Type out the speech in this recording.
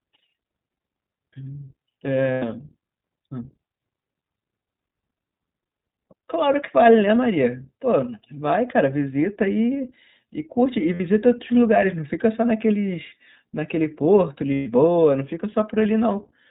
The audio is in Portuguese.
É. hum. Claro que vale, né, Maria? Pô, vai, cara, visita e, e curte. E visita outros lugares, não fica só naqueles, naquele Porto, Lisboa, não fica só por ali, não.